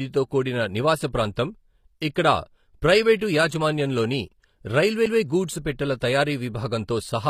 కూడిన నివాస ప్రాంతం, ఇక్కడ ప్రైవేటు యాజమాన్యంలోని రైల్వే గూడ్స్ పెట్టెల తయారీ విభాగంతో సహా